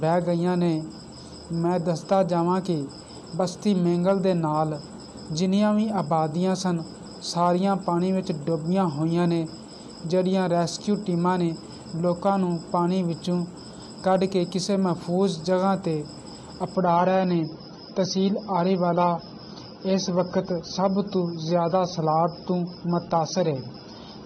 ਵਹਿ ਗਈਆਂ ਨੇ ਮੈਂ ਦੱਸਦਾ ਜਾਵਾਂ ਕਿ ਬਸਤੀ ਮੇਂਗਲ ਦੇ ਨਾਲ ਜਿੰਨੀਆਂ ਵੀ ਆਬਾਦੀਆਂ ਸਨ ਸਾਰੀਆਂ ਪਾਣੀ ਵਿੱਚ ਡੁੱਬੀਆਂ ਹੋਈਆਂ ਨੇ ਜਿਹੜੀਆਂ ਰੈਸਕਿਊ ਟੀਮਾਂ ਨੇ ਲੋਕਾਂ ਨੂੰ ਪਾਣੀ ਵਿੱਚੋਂ ਕੱਢ ਕੇ ਕਿਸੇ ਮਹਫੂਜ਼ ਜਗ੍ਹਾ ਤੇ ਅਪੜਾ ਰਹੇ ਨੇ ਤਹਿਸੀਲ ਵਾਲਾ ਇਸ ਵਕਤ ਸਭ ਤੋਂ ਜ਼ਿਆਦਾ ਸਲਾਬ ਤੋਂ متاثر ਹੈ